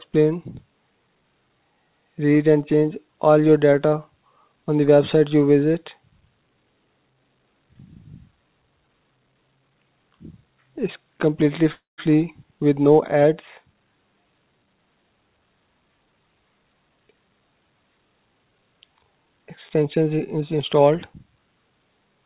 explain read and change all your data on the website you visit is completely free with no ads extensions is installed